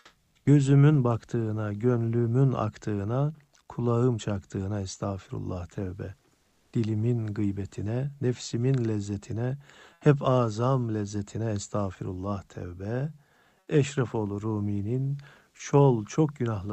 Gözümün baktığına, gönlümün aktığına, kulağım çaktığına estağfirullah tevbe dilimin gıybetine, nefsimin lezzetine, hep azam lezzetine estağfirullah tevbe, Eşrefoğlu Rumi'nin şol çok